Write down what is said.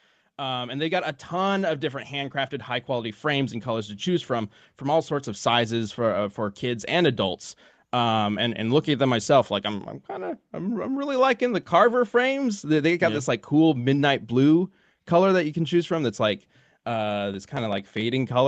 Um, and they got a ton of different handcrafted, high quality frames and colors to choose from, from all sorts of sizes for uh, for kids and adults. Um, and and looking at them myself, like I'm I'm kind of I'm, I'm really liking the Carver frames. They, they got yeah. this like cool midnight blue color that you can choose from. That's like uh, this kind of like fading color.